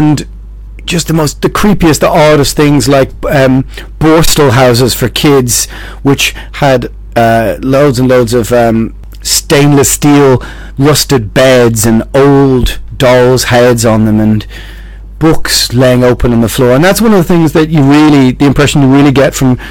and just the most the creepiest the oddest things like um, borstal houses for kids which had uh, loads and loads of um, stainless steel rusted beds and old dolls heads on them and books laying open on the floor. And that's one of the things that you really, the impression you really get from